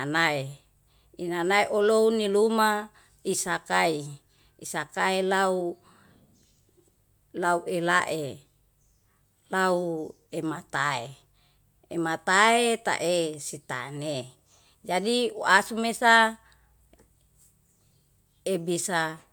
inanae, inanae olon niluma isakai isakai lau elae. Lau lematae, lematae tae sitane jadi uashumesa ebisa